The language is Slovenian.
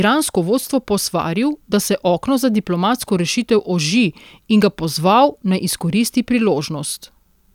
iransko vodstvo posvaril, da se okno za diplomatsko rešitev oži, in ga pozval, naj izkoristi priložnost.